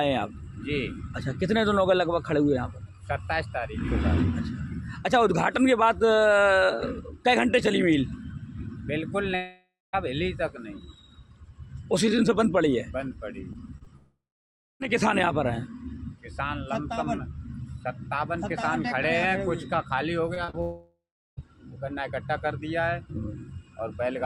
लाए हैं आप जी अच्छा कितने दिनों का लगभग खड़े हुए हैं पर सत्ताईस तारीख को अच्छा अच्छा उद्घाटन के बाद कई घंटे चली मिल बिल्कुल साहब हिली तक नहीं उसी दिन से बंद पड़ी है बंद पड़ी कितने किसान यहाँ पर हैं किसान लगभग सत्तावन किसान खड़े हैं कुछ का खाली हो गया वो गन्ना इकट्ठा कर दिया है और बैलगाड़ी